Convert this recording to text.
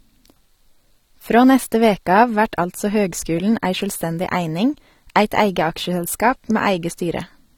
Frå neste veke av vert altså høgskulen ei sjølvstendig eining, eit eige aksjeselskap med eige styre.